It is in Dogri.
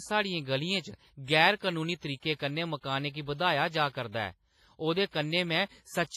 साढ़ियें ग'लियें च गैर-कनूनी तरीके कन्नै मकानें गी बधाया जा करदा ऐ, ओह्दे कन्नै में सच्चैं